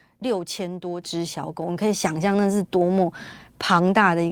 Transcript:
六千多只小狗。你可以想象那是多么。庞大的一